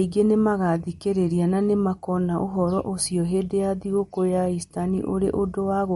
aingĩ nĩ magathikĩrĩria na nĩ makoona ũhoro ũcio hĩndĩ ya thigũkũ ya Istanĩ ũrĩ ũndũ wa